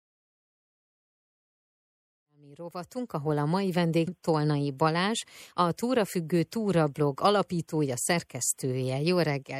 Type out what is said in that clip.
Indul a Prémium Eszterrá környezetvédelmi rovatunk, ahol a mai vendégem Tolnai Balázs, a Túrafüggő Túra blog alapítója, szerkesztője. Jó reggelt